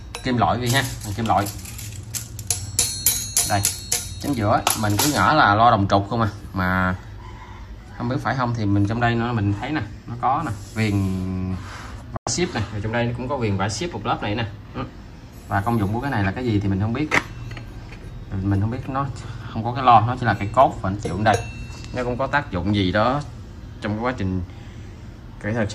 kim loại quý ha bằng kim loại đây trắng giữa mình cứ ngỡ là lo đồng trục không à mà không biết phải không thì mình trong đây nó mình thấy nè nó có nè viền vải ship này và trong đây cũng có viền vải ship một lớp này nè ừ. và công dụng của cái này là cái gì thì mình không biết mình không biết nó không có cái lo nó chỉ là cái cốt và nó chịu đây nó cũng có tác dụng gì đó trong quá trình kỹ thuật